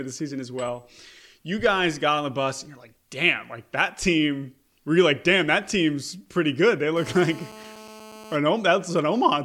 of the season as well. You guys got on the bus and you're like, damn, like that team, were you like, damn, that team's pretty good. They look like an that's an Omaha